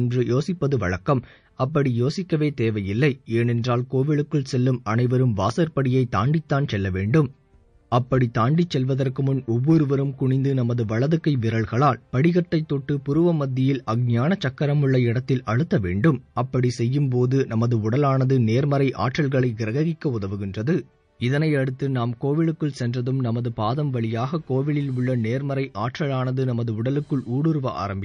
என்று யோசிப்பது வழக்கம் அப்படி யோசிக்கவே தேவையில்லை ஏனென்றால் கோவிலுக்குள் செல்லும் அனைவரும் வாசற்படியை தாண்டித்தான் செல்ல வேண்டும் அப்படி தாண்டி செல்வதற்கு முன் ஒவ்வொருவரும் குனிந்து நமது வலது கை விரல்களால் படிகட்டை தொட்டு புருவ மத்தியில் அஞ்ஞான சக்கரம் உள்ள இடத்தில் அழுத்த வேண்டும் அப்படி செய்யும் போது நமது உடலானது நேர்மறை ஆற்றல்களை கிரகிக்க உதவுகின்றது இதனை அடுத்து நாம் கோவிலுக்குள் சென்றதும் நமது பாதம் வழியாக கோவிலில் உள்ள நேர்மறை ஆற்றலானது நமது உடலுக்குள் ஊடுருவ